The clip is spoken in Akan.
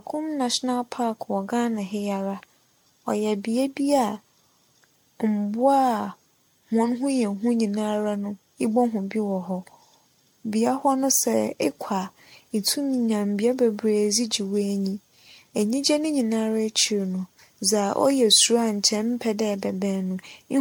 Kakum National Park wͻ Ghana ha yi ara. ͻyɛ bea bi a mbowa a hͻn ho yɛ hu nyinara no ibohu bi wͻ hͻ. Bea hͻ no sɛ ekͻ a itum nya mbea bebiree dze gye w'enyi. Enyigye ne nyinara ekyir no, dza ͻyɛ suro a nkyɛ emmpɛ dɛ ebɛbɛn no,